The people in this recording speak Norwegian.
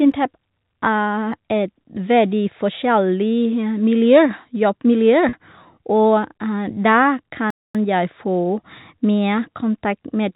Sintef er et veldig forskjellig miljø jobbmiljø, og der kan jeg få mer kontakt med